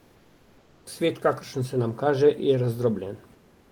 Svet, kakršen se nam kaže, je razdrobljen.